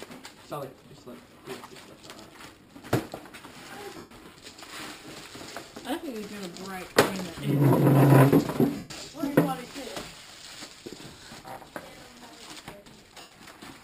Sally, just like, just like that. I think there's gonna break in the